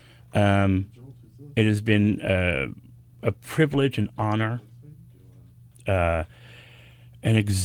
Um, it has been uh, a privilege and honor, uh, an